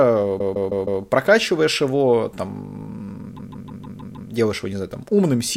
прокачиваешь его, там, делаешь его, не знаю, там, умным,